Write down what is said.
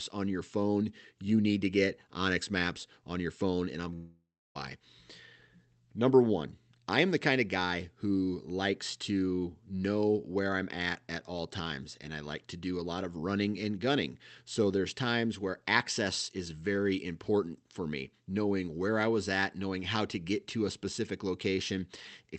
on your phone, you need to get onX Maps on your phone, and I'm why. Number one, I am the kind of guy who likes to know where I'm at at all times, and I like to do a lot of running and gunning. So there's times where access is very important for me, knowing where I was at, knowing how to get to a specific location,